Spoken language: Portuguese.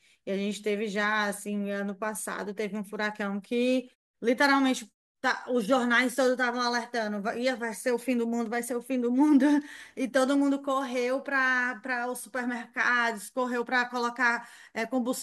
E a gente teve já, assim, ano passado, teve um furacão que literalmente tá- os jornais todos estavam alertando, vai, ia, vai ser o fim do mundo, vai ser o fim do mundo. E todo mundo correu para para os supermercados, correu para colocar eh, combustível